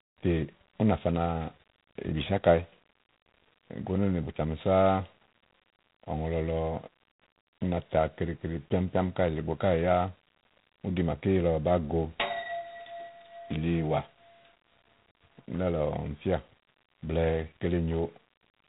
tè ú nà fa na bìso ákawɛ ɔ̀ŋlɔ lɔ ú na ta go nélèe ni bù tà mi sá ɔ̀ŋlɔ lɔ ú na ta keɖe keɖe píám píám káèè, ètè yáá, ú ɖi màaké lɔ bàáa go, ìli, ìwà, úni nálɔ̀ɔ ɔmi fíà blɛ̀ɛ kele nyòo